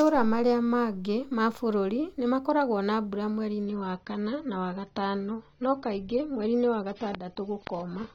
Matũũra marĩa mangĩ ma bũrũri, nĩ makoragwo na mbura mweri-inĩ wa kana na wa gatano, no kaingĩ mweri-inĩ wa gatandatũ gũkoma.